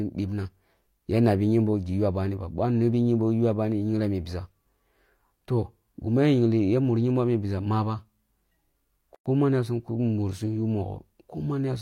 ni bibna, ya nabi yingbo gi ywa banì ba, boh a’ nobi nyingbo boh nobi nyimgbo ywa bani yīri yinglo mi biza toh gīmi ya mur nyingbo a mi biza ma’ba koḿan yasum na murisum yu mogho, ko ni man